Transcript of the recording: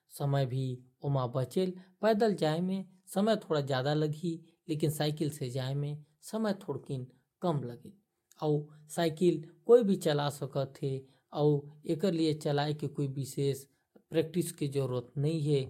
में कठिनाई नहीं है